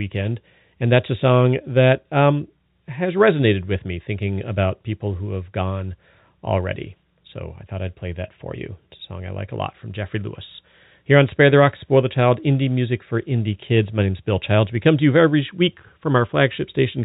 weekend. And that's a song that um, has resonated with me, thinking about people who have gone already. So I thought I'd play that for you. It's a song I like a lot from Jeffrey Lewis. Here on Spare the Rock, Spoil the Child, indie music for indie kids. My name's Bill Childs. We come to you every week from our flagship station,